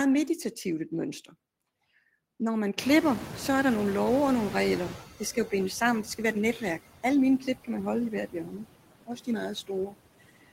meditativt et mønster. Når man klipper, så er der nogle love og nogle regler. Det skal jo bindes sammen, det skal være et netværk. Alle mine klip kan man holde i hvert hjørne, også de meget store